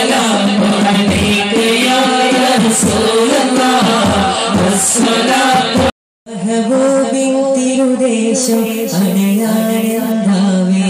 തിരുദേശം അണയാണെന്താവേശം